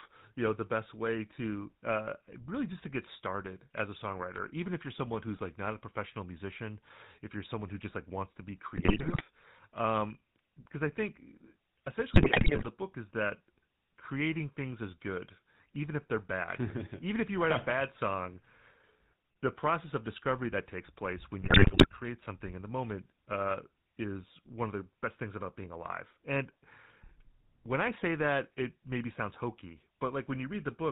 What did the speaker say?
you know the best way to uh, really just to get started as a songwriter even if you're someone who's like not a professional musician if you're someone who just like wants to be creative um because i think essentially the idea of the book is that creating things is good even if they're bad even if you write a bad song the process of discovery that takes place when you're able to create something in the moment uh, is one of the best things about being alive. And when I say that, it maybe sounds hokey, but like when you read the book